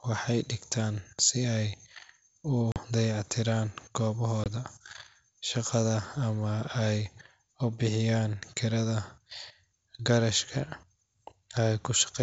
waxay dhigtaan si ay u dayactiraan goobtooda shaqada ama ay u bixiyaan kirada garashka ay ku